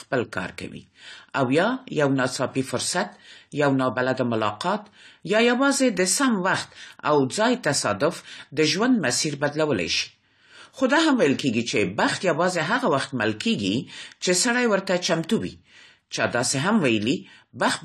خپل کار کوي. او یا یو ناڅاپي فرصت، یو نابلده ملاقات، یا یوازې د سم وخت او ځای تصادف، د ژوند مسیر بدلولی شي. خو دا هم ویل کېږي چې بخت یوازې هغه وخت مل کېږي، چې سړی ورته چمتو وي. چا داسې هم ویلي: بخت